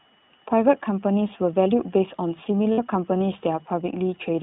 private companies were valued based on similar companies that are publicly traded